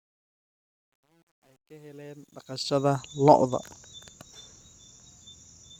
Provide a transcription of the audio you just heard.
bilaabay badeecooyin ay ka heleen dhaqashada lo'da lo'da.